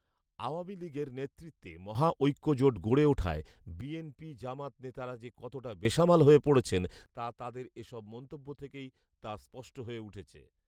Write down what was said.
আওয়ামী লীগের নেতৃত্বে মহাঐক্যজোট গড়ে ওঠায় বিএনপি জামাত নেতারা যে কতোটা বেসামাল হয়ে পড়েছেন, তা তাঁদের এ সব মন্তব্য থেকেই তা স্পষ্ট হয়ে উঠেছে